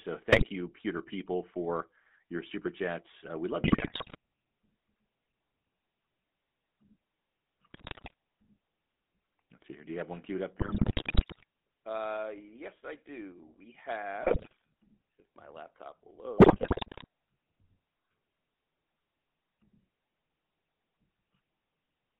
So thank you, Pewter people, for your super chats. Uh, we love you guys. Let's see here. Do you have one queued up here, Matt? Uh, yes, I do. We have, if my laptop will load.